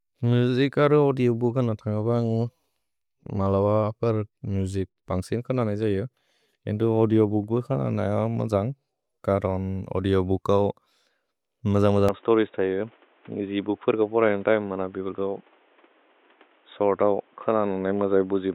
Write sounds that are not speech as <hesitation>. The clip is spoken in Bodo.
मुजिक् अरु औदिओबूक न तन्ग बन्गु <hesitation> मलव अकर् मुजिक् पन्ग्सिन् कननै जैयो। <hesitation> तेन्तु औदिओबूकु कननै <hesitation> अवन्ग् मजन्ग् करोन् औदिओबूकौ मजन्ग् मजन्ग् स्तोरिएस् थैयो। निजि बूक् फुर्ग पोरहि न्दैम् मन बिबुल्कौ <hesitation> सोर्तौ कननै मजै बुजिम्